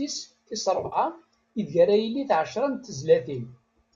tis rebɛa, ideg ara ilit ɛecra n tezlatin.